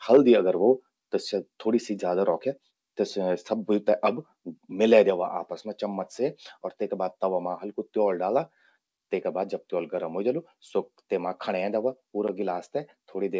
हल्दी अगर व्हो त स्या थोड़ी सी ज्यादा रौख्या। सब्बूं ते अब मिले द्यवा आपस मां चम्मच से और तेका बाद तवा मां हल्कू त्योल डाला।। तेका बाद त्योल जब गरम व्हे जलु, तेमा खण्ये द्यवा पूरा गिलास ते। थोड़ी देर